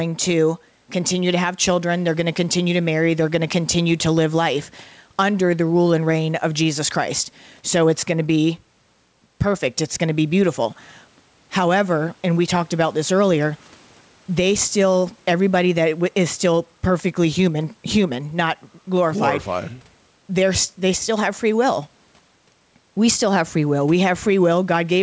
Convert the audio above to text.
to continue to have children they're going to continue to marry they're going to continue to live life under the rule and reign of Jesus Christ so it's going to be perfect it's going to be beautiful however and we talked about this earlier they still everybody that is still perfectly human human not glorified, glorified. they're they still have free will we still have free will. We have free will. God gave